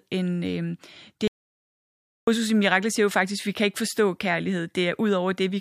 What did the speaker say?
en... Øh, det, kursus i Mirakel siger jo faktisk, at vi kan ikke forstå kærlighed. Det er ud over det, vi